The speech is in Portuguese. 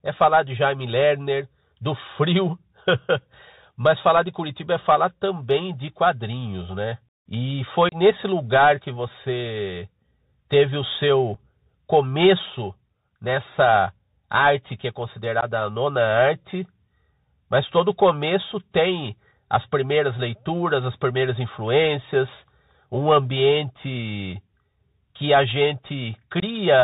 é falar de Jaime Lerner, do frio, mas falar de Curitiba é falar também de quadrinhos, né? E foi nesse lugar que você teve o seu começo nessa arte que é considerada a nona arte, mas todo começo tem as primeiras leituras, as primeiras influências, um ambiente que a gente cria